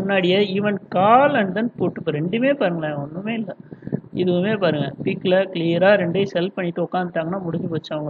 முன்னாடியே even call and then போட்டு இப்போ ரெண்டுமே பாருங்களேன் ஒன்றுமே இல்லை இதுவுமே பாருங்கள் பீக்கில் கிளியராக ரெண்டையும் செல் பண்ணிவிட்டு உட்காந்துட்டாங்கன்னா முடிஞ்சு போச்சு